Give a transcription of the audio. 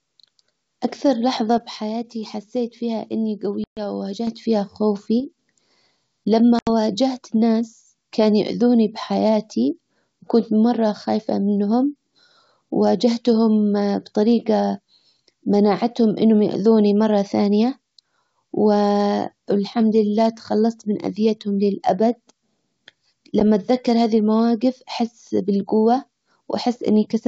اكثر لحظة بحياتي حسيت فيها اني جوية وواجهت فيها خوفي. لما واجهت ناس كانوا يؤذوني بحياتي وكنت مرة خايفة منهم وواجهتهم بطريقة مناعتهم انهم يؤذوني مرة ثانية والحمد لله تخلصت من اذيتهم للابد. لما اتذكر هذي المواقف احس بالقوة واحس إني كسرت